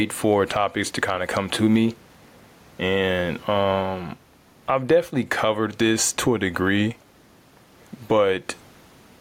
for topics to kind of come to me, and um, I've definitely covered this to a degree, but